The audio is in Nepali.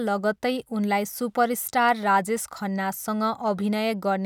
लगत्तै उनलाई सुपरस्टार राजेश खन्नासँग अभिनय गर्ने